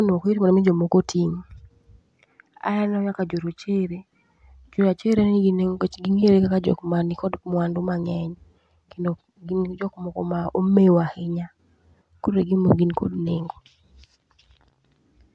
no ok yot mondo mi jomoko ting', aneno nyaka jo rochere. Jo rachere nigi nengo nikech ging'ere kaka jokk ma ni kod mwandu mang'eny. Kendo gin jok moko ma omeo ahinya, koroegin gin kod nengo gi.